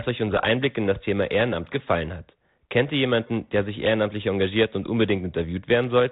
euch unser Einblick in das Thema Ehrenamt gefallen hat. Kennt ihr jemanden, der sich ehrenamtlich engagiert und unbedingt interviewt werden sollte?